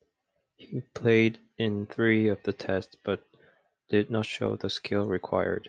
He played in three of the Tests but did not show the skill required.